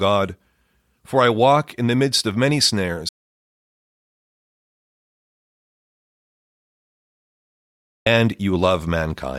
God, for I walk in the midst of many snares. and you love mankind.